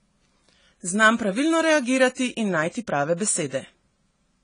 Znam pravilno reagirati in najti prave besede.